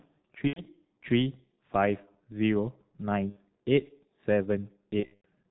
three three five zero nine eight seven eight